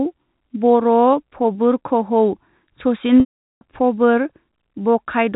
बर' फबोरखहौ चचीनखाफबोर बखायदनबो